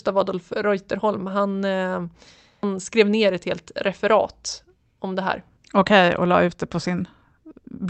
Gustav Adolf Reuterholm, han, eh, han skrev ner ett helt referat om det här. Okej, okay, och la ut det på sin blogg